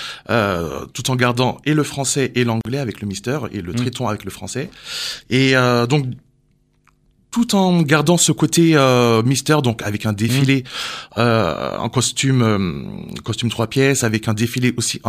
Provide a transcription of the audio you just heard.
tout en gardant et le français et l'anglais avec le Mister et le Triton avec le français. Et donc, tout en gardant ce côté euh, mystère, donc avec un défilé mmh. euh, en costume, euh, costume trois pièces, avec un défilé aussi en